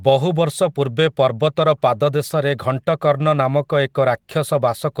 ବହୁ ବର୍ଷ ପୂର୍ବେ ପର୍ବତର ପାଦ ଦେଶରେ ଘଂଟକର୍ଣ୍ଣ ନାମକ ଏକ ରାକ୍ଷସ ବାସ